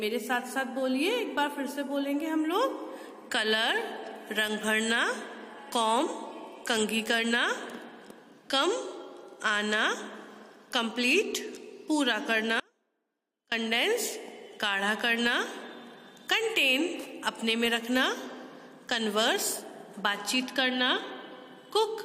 मेरे साथ साथ बोलिए एक बार फिर से बोलेंगे हम लोग कलर रंग भरना कॉम कंघी करना कम आना कंप्लीट पूरा करना कंडेंस गाढ़ा करना कंटेन अपने में रखना कन्वर्स बातचीत करना कुक